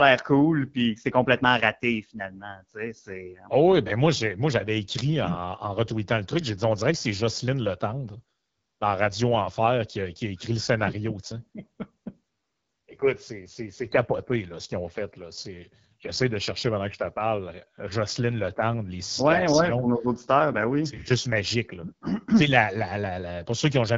l'air cool puis c'est complètement raté finalement. oh oui, ben moi, j'avais écrit en, retweetant le truc. J'ai dit on dirait que c'est Jocelyne Le dans Radio Enfer qui a, écrit le scénario. Écoute, c'est capoté ce qu'ils ont fait. J'essaie de chercher pendant que je te parle Jocelyne Le Tendre, les citations. Oui, pour nos auditeurs, ben oui. C'est juste magique. Là. pour ceux qui n'ont